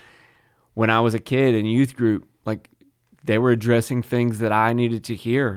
when I was a kid in youth group, like they were addressing things that I needed to hear